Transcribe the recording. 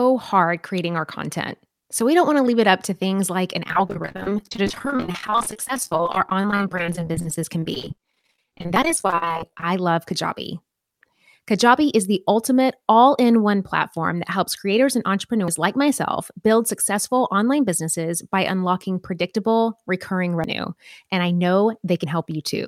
hard creating our content. So we don't want to leave it up to things like an algorithm to determine how successful our online brands and businesses can be. And that is why I love Kajabi. Kajabi is the ultimate all in one platform that helps creators and entrepreneurs like myself build successful online businesses by unlocking predictable, recurring revenue. And I know they can help you too.